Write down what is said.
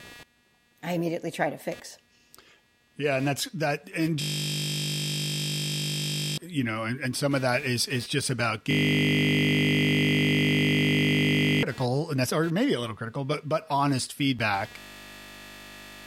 I immediately try to fix. Yeah, and that's that, and you know, and, and, some of that is is just about critical and that's or maybe a little critical, but but honest feedback